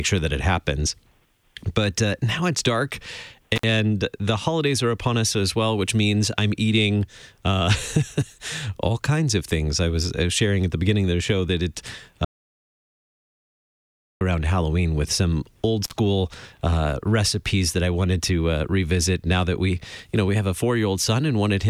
sure that it happens. But uh, now it's dark, and the holidays are upon us as well, which means I'm eating uh, all kinds of things. I was uh, sharing at the beginning of the show that it. around Halloween with some old school uh, recipes that I wanted to uh, revisit. Now that we, you know, we have a four year old son and wanted